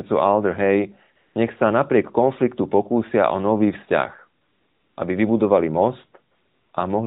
Hay, nech sa napriek konfliktu pokúsia o nový vzťah, aby vybudovali most a mohli